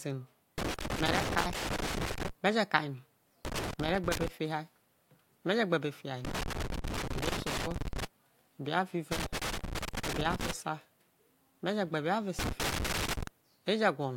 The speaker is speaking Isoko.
kae no mere gbebe fihae me je gbebe fihae no ebe ososo ebe avive ebe avo esa me je gbe ebe avo esa fihae no e je wo